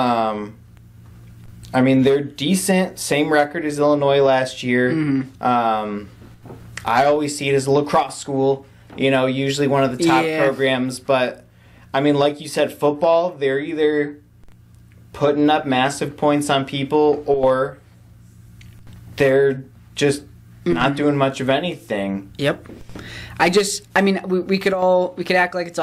Um, I mean, they're decent. Same record as Illinois last year. Mm-hmm. Um, I always see it as a lacrosse school. You know, usually one of the top yeah. programs, but I mean, like you said, football, they're either putting up massive points on people or they're just mm-hmm. not doing much of anything. Yep. I just, I mean, we, we could all, we could act like it's